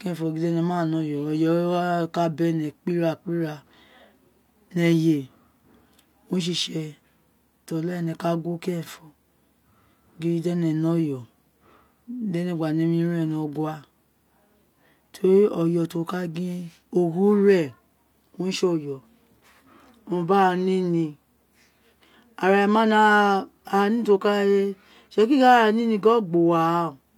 kerenfo di ene dna ne oyo to rri oyo owa ka bi ene kpi ira kpi ira ni eye owun re tsi itse ti ola ene ka kuwo kerenfo gin di ene ni oyo di ene nem ren ni ogua tori oyo tro wo ka gin we ogho ren owun re tsi oyo owun bi ara niniarare ma ni are nini itsekiri gin ogbuwa ren